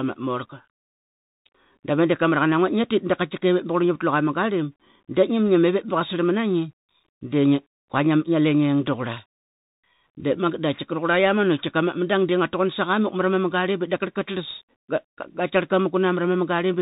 ama orlka. Dave dep qamragan nangua ngiatit davep duringi pat luga mamunga rim dap ngimngun i baga sarman nangi dap ngia lengleng tuqura dep mangat daqitkika tuqura i amanu amdang ngatuqun saqa mrama munga rlibit daqar qa trlas qaitiaqar qa trlas qamungan na mrama munga rlibit